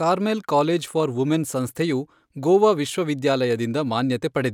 Carmel College for Women ಸಂಸ್ಥೆಯು ಗೋವಾ ವಿಶ್ವವಿದ್ಯಾಲಯದಿಂದ ಮಾನ್ಯತೆ